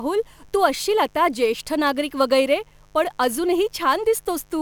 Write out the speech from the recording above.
राहुल, तू असशील आता ज्येष्ठ नागरिक वगैरे, पण अजूनही छान दिसतोस